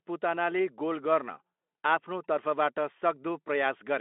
राजपुतानाले goal गर्न आफ्नो तर्फबाट सक्दो प्रयास गरे।